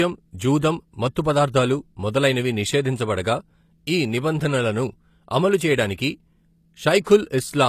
జూదం, మత్తు పదార్థాలు మొదలైనవి నిషేధించబడగా, ఈ నిబంధనలను అమలు చేయడానికి షైఖుల్ ఇస్లాం